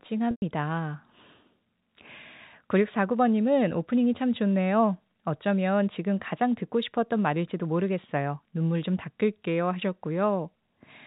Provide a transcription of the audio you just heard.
찡합니다. 9649번님은 오프닝이 참 좋네요. 어쩌면 지금 가장 듣고 싶었던 말일지도 모르겠어요. 눈물 좀 닦을게요 하셨고요.